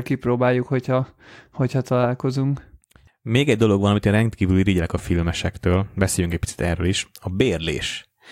kipróbáljuk, hogyha, hogyha találkozunk. Még egy dolog van, amit én rendkívül irigyelek a filmesektől, beszéljünk egy picit erről is, a bérlés